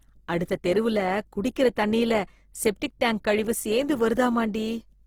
அடுத்த தெருவுல குடிக்கிற தண்ணில் செப்டிக் டேங்க் கழிவு சேந்து வருதாமான்டி .